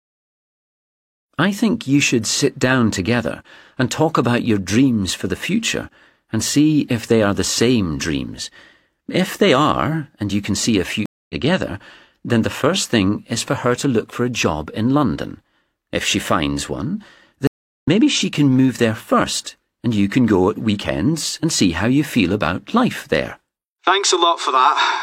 I think you should sit down together and talk about your dreams for the future and see if they are the same dreams. If they are, and you can see a future together, then the first thing is for her to look for a job in London. If she finds one, then maybe she can move there first, and you can go at weekends and see how you feel about life there. Thanks a lot for that.